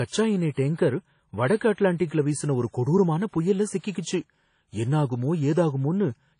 கச்சா எண்ணெய் டேங்கர் வடக்கு அட்லாண்டிக்ல வீசுன ஒரு கொடூரமான புயல்ல சிக்கிக்கிச்சு, என்னாகுமோ ஏதாகுமோன்னு